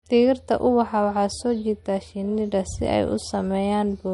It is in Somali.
Dhirta ubaxa waxay soo jiidataa shinnida si ay u sameeyaan